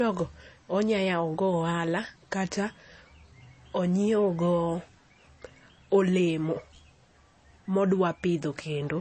onya yao go ohala, kata onyie go olemo modwa pidho kendo.